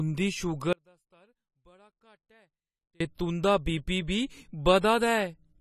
तुंʼदी शूगर ते तुंʼदा बी.पी. बी बधा दा ऐ।